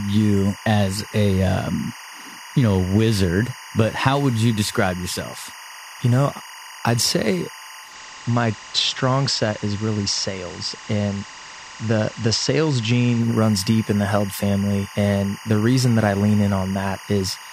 you as a um, you know, a wizard, but how would you describe yourself? You know, I'd say my strong set is really sales and the the sales gene runs deep in the held family and the reason that I lean in on that is